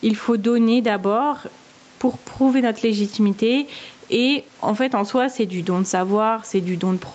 il faut donner d'abord pour prouver notre légitimité. Et en fait, en soi, c'est du don de savoir, c'est du don de